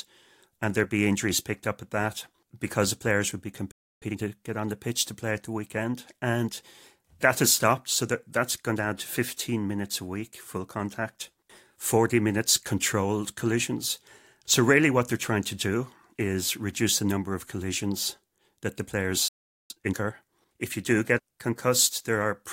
and there'd be injuries picked up at that because the players would be competing to get on the pitch to play at the weekend. And that has stopped. So that, that's gone down to 15 minutes a week, full contact 40 minutes controlled collisions. So, really, what they're trying to do is reduce the number of collisions that the players incur. If you do get concussed, there are